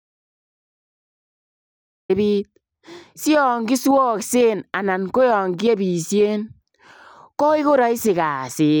kongatibit sian ki swagseen anan ko yaan kiebishen ii koegu raisi kazit